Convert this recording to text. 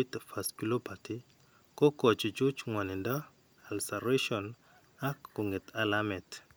vasculopathy ko kochuchuch ng'wanindo, ulceration ak kong'et alamet.